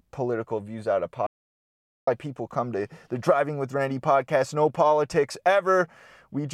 political views out of podcasts. why people come to the Driving with Randy podcast. No politics ever. We